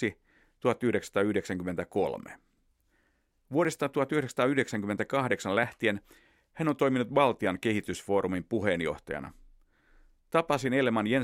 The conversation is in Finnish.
1982-1993. Vuodesta 1998 lähtien hän on toiminut Baltian kehitysfoorumin puheenjohtajana. Tapasin Elman